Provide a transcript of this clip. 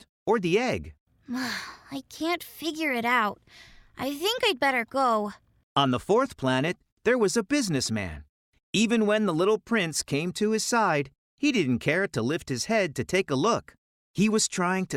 or the egg. I can't figure it out. I think I'd better go. On the fourth planet, there was a businessman. Even when the little prince came to his side, he didn't care to lift his head to take a look. He was trying to